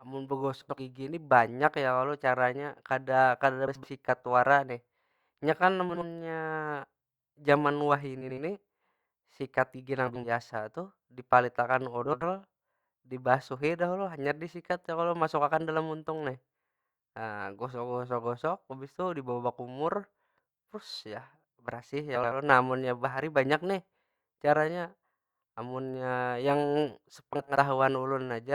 amun bagosok gigi ni banyak ya kalo caranya. Kada, kada besikat wara kaytu. Nya kan amunnya jaman wahini nih sikat gigi nang biasa tu, dipalitakan odol dibasuhi dah lo hanyar disikat ya kalo. Dimasuk akan dalam muntung nih. gosok- gosok- gosok habis tu dibawa bakumur, jar, barasih ya kalo? Nah, munnya bahari banyak nih caranya. Amunnya yang sepengetahuan ulun aja